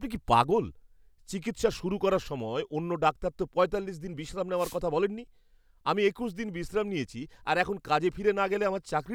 কি পাগল? চিকিৎসা শুরু করার সময়ে অন্য ডাক্তার তো পঁয়তাল্লিশ দিন বিশ্রাম নেওয়ার কথা বলেননি! আমি একুশ দিন বিশ্রাম নিয়েছি আর এখন কাজে ফিরে না গেলে আমার চাকরিটাই